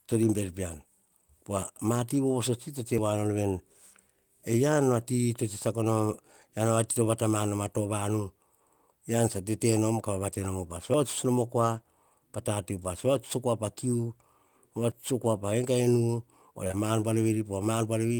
tson imber. Pean po wa ma ti vovoso tsi to tsue no veni, e yian a ti to tse tsiako nom, yian a ti to vata ma nom to vanu, yian tsa tete nom, ka vavatsuts nom oh kua pa tate pa upas, ka eng a inu oria mar bua veri, mar buar veri